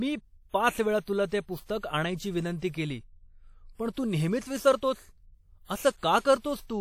मी पाच वेळा तुला ते पुस्तक आणायची विनंती केली पण तू नेहमीच विसरतोस, असं का करतोस तू?